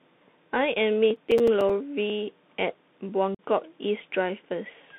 I Am meeting Lovey At Buangkok East Drive First